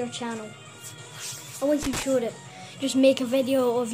your channel. I want you to show it just make a video of